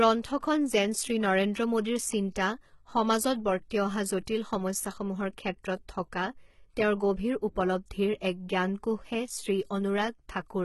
গ্ৰন্থখন যেন শ্ৰী নৰেন্দ্ৰ মোদীৰ চিন্তা, সমাজত বৰ্তি অহা জটিল সমস্যাসমূহৰ ক্ষেত্ৰত থকা তেওঁৰ গভীৰ উপলব্ধিৰ এক জ্ঞানকোষহে শ্ৰী অনুৰাগ ঠাকুৰ